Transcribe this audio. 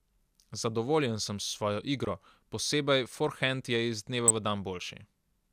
Zadovoljen sem s svojo igro, posebej forhend je iz dneva v dan boljši.